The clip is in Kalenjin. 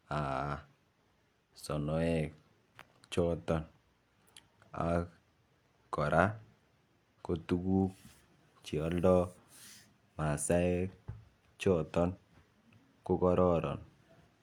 aah sonoek choton ak korak ko tukuk che oldo masaek chotok ko kororon